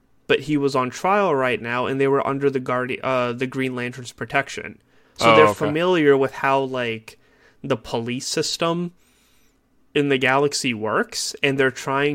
but he was on trial right now and they were under the guardi- uh, the Green Lantern's protection so oh, they're okay. familiar with how like the police system in the galaxy works and they're trying